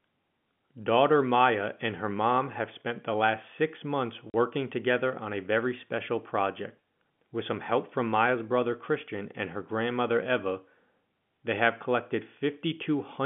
Daughter Maya and her mom have spent the last six months working together on a very special project. With some help from Maya's brother Christian and her grandmother Eva, they have collected 5,200